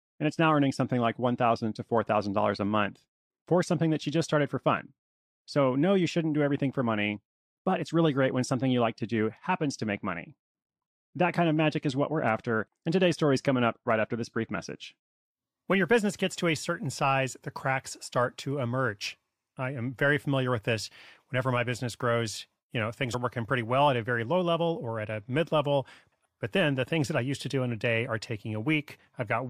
And it's now earning something like $1,000 to $4,000 a month for something that she just started for fun. So, no, you shouldn't do everything for money, but it's really great when something you like to do happens to make money. That kind of magic is what we're after, and today's story is coming up right after this brief message. When your business gets to a certain size, the cracks start to emerge. I am very familiar with this. Whenever my business grows, you know, things are working pretty well at a very low level or at a mid level. But then the things that I used to do in a day are taking a week. I've got